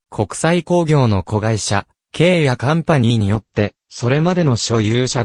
国際工業の子会社、ケイヤカンパニーによって、それまでの所有者